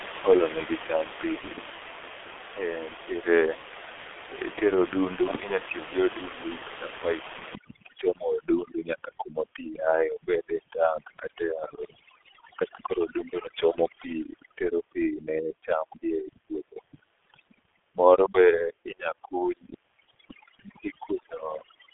olonegi cham pi. Eh, ntiere ntiere odundu, inya tiyo gi odundu kata paip, kichomo odundu nyaka kuma pi aye. Obede e tank kate aora, kasto koro odundu no chomo pi tero pi ne chamgi e puodho. Moro be inya kuny, ikunyo